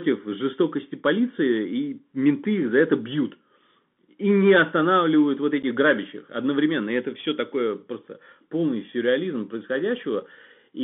против жестокости полиции, и менты их за это бьют. И не останавливают вот этих грабящих одновременно. И это все такое просто полный сюрреализм происходящего.